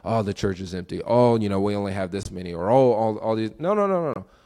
oh the church is empty. Oh, you know we only have this many, or oh all all these. No, no, no, no, no.